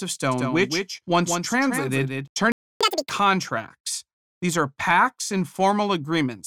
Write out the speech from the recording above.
of stone, which, once translated, turned out to be contracts. These are pacts and formal agreements